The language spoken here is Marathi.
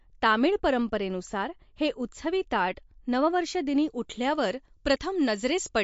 तामीळ परंपरेनुसार, हे उत्सवी ताट नववर्ष दिनी उठल्यावर प्रथम नजरेस